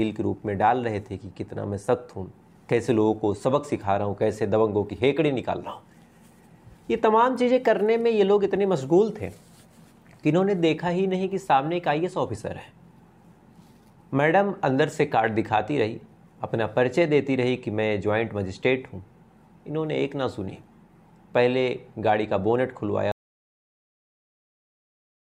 reel के रूप में डाल रहे थे कि कितना मैं सख्त हूँ कैसे लोगों को सबक सिखा रहा हूँ कैसे दबंगों की हेकड़ी निकाल रहा हूँ ये तमाम चीज़ें करने में ये लोग इतने मशगूल थे कि इन्होंने देखा ही नहीं कि सामने एक आई ऑफिसर है मैडम अंदर से कार्ड दिखाती रही अपना परिचय देती रही कि मैं जॉइंट मजिस्ट्रेट हूँ इन्होंने एक ना सुनी पहले गाड़ी का बोनेट खुलवाया